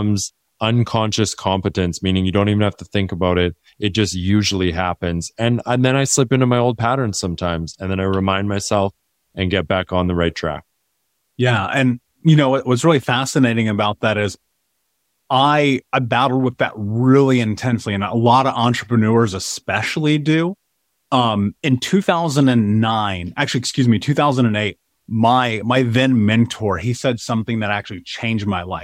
unconscious competence, meaning you don't even have to think about it. It just usually happens. And, and then I slip into my old patterns sometimes. And then I remind myself and get back on the right track. Yeah. And, you know, what's really fascinating about that is I, I battled with that really intensely. And a lot of entrepreneurs, especially, do um, in 2009, actually, excuse me, 2008, my my then mentor he said something that actually changed my life,